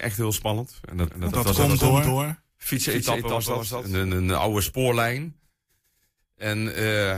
echt heel spannend. En dat, dat, was komt door? Fietsen-etappe was dat. Een, een, een oude spoorlijn. En eh,